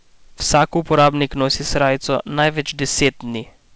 Vsak uporabnik nosi srajco največ deset dni.